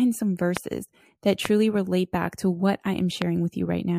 some verses that truly relate back to what I am sharing with you right